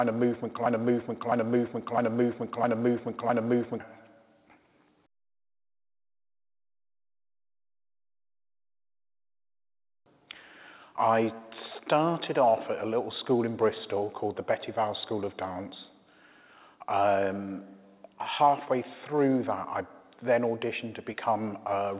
I started off at a little school in Bristol called the Betty Vowles School of Dance. Um, halfway through that, I then auditioned to become a